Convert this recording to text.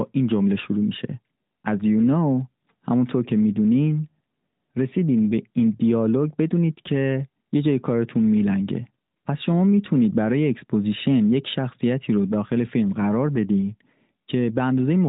این جمله شروع میشه از you know همونطور که میدونین رسیدین به این دیالوگ بدونید که یه جای کارتون میلنگه پس شما میتونید برای اکسپوزیشن یک شخصیتی رو داخل فیلم قرار بدین که به اندازه